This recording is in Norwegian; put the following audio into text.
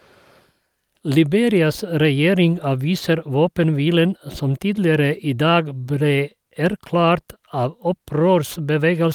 Liberias regjering avviser våpenhvilen som tidligere i dag ble erklært av opprørsbevegelsen